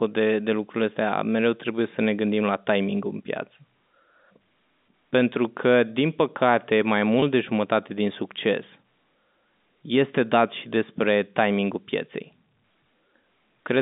de, de lucrurile astea, mereu trebuie să ne gândim la timingul în piață. Pentru că, din păcate, mai mult de jumătate din succes este dat și despre timingul pieței. Cred